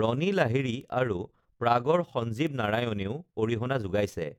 ৰণী লাহিড়ী আৰু প্ৰাগৰ সঞ্জীৱ নাৰায়ণেও অৰিহণা যোগাইছে